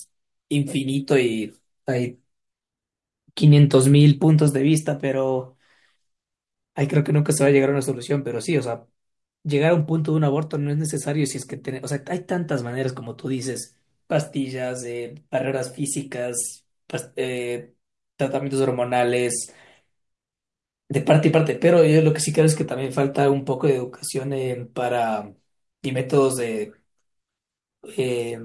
infinito y hay 500 mil puntos de vista, pero ahí creo que nunca se va a llegar a una solución. Pero sí, o sea, llegar a un punto de un aborto no es necesario si es que tiene, o sea, hay tantas maneras como tú dices, pastillas, eh, barreras físicas, pas- eh, tratamientos hormonales, de parte y parte. Pero yo lo que sí creo es que también falta un poco de educación en- para y métodos de eh,